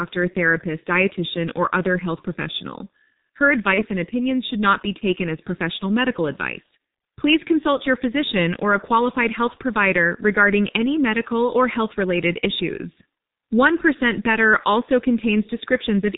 doctor, therapist, dietitian, or other health professional. Her advice and opinions should not be taken as professional medical advice. Please consult your physician or a qualified health provider regarding any medical or health related issues. 1% Better also contains descriptions of